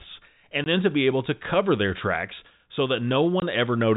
and then to be able to cover their tracks so that no one ever notices